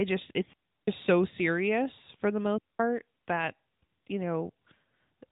just it's just so serious for the most part that you know